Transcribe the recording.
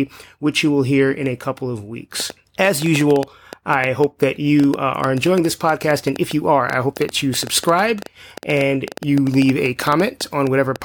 which you will hear in a couple of weeks. As usual, I hope that you uh, are enjoying this podcast. And if you are, I hope that you subscribe and you leave a comment on whatever